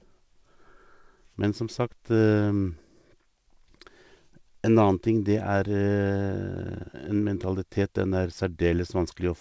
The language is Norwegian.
Men som sagt, en annen ting det er, en mentalitet, den er særdeles vanskelig å